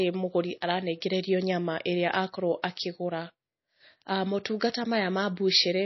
mũgũri aranengererio nyama ĩrĩa akorwo akĩgũra. Motungata maya ma mbucĩrĩ